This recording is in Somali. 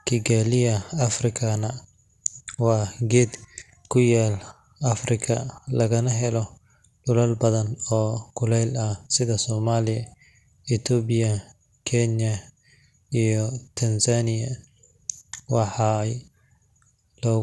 Kigelia Africana, waa geed ku yaal Afrika lagana helo dhulal badan oo kuleyl ah sida Soomaaliya, Itoobiya, Kenya iyo Tansaaniya. Waxaa loogu